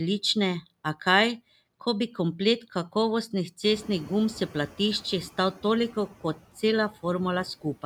odlične, a kaj, ko bi komplet kakovostnih cestnih gum s platišči stal toliko kot cela formula skupaj.